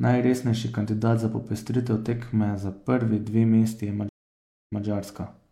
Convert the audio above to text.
Najresnejši kandidat za popestritev tekme za prvi dve mesti je Madžarska.